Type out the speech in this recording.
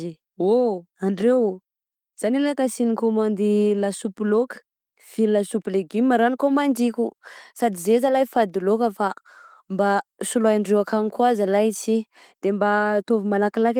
_x000D_ Oh andreo! _x000D_ Za anie lah ka sy nikômandy lasopy laoka f'i lasopy legume raha nikômandiko sady zay zalahy fady laoka fa mba soloy andre akagny kô zalahy ty, de mba ataovy malakilaky